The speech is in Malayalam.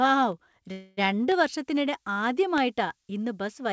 വൗ , രണ്ട് വർഷത്തിനിടെ ആദ്യമായിട്ടാ ഇന്ന് ബസ് വൈകിയിരിക്കണെ